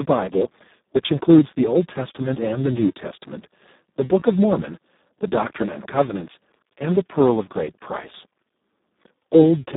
Bible, which includes the Old Testament and the New Testament, the Book of Mormon, the Doctrine and Covenants, and the Pearl of Great Price. Old